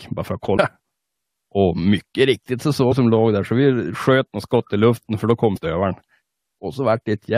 bara för att kolla. Och mycket riktigt så såg som låg där så vi sköt något skott i luften för då kom stövaren. Och så vart det ett